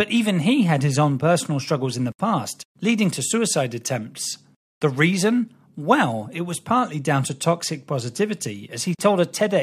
But even he had his own personal struggles in the past, leading to suicide attempts. The reason? Well, it was partly down to toxic positivity, as he told a TEDx